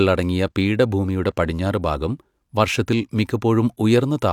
അടങ്ങിയ പീഠഭൂമിയുടെ പടിഞ്ഞാറുഭാഗം, വർഷത്തിൽ മിക്കപ്പോഴും ഉയർന്ന